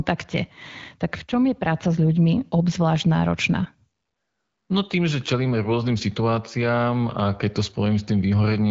kontakte. Tak v čom je práca s ľuďmi obzvlášť náročná? No tým, že čelíme rôznym situáciám a keď to spojím s tým vyhorením,